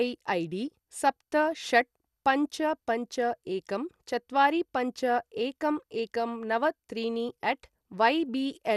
सप्त षट् पञ्च पञ्च एकं चत्वारि पञ्च एकं एकं नव त्रीणि अट वै बि